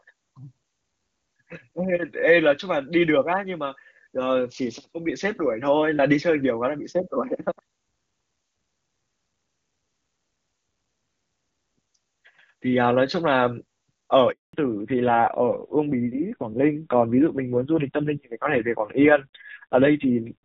Ê, ê, là chúc bạn đi được á nhưng mà ờ, chỉ sợ không bị sếp đuổi thôi là đi chơi nhiều quá là bị sếp đuổi thì à, nói chung là ở Tử thì là ở Uông Bí Quảng Ninh còn ví dụ mình muốn du lịch tâm linh thì mình có thể về Quảng Yên ở đây thì